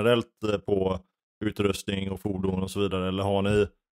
generellt eh, på utrustning och fordon och så vidare? Eller har ni